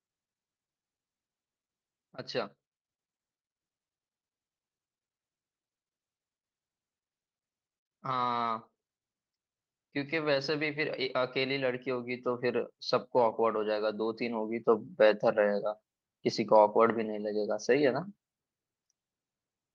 अच्छा हाँ क्योंकि वैसे भी फिर ए- अकेली लड़की होगी तो फिर सबको ऑकवर्ड हो जाएगा दो तीन होगी तो बेहतर रहेगा किसी को ऑकवर्ड भी नहीं लगेगा सही है ना